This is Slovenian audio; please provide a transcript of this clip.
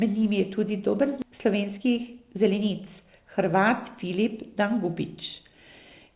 med njimi tudi dober slovenskih zelenic, Hrvat Filip Dangubić,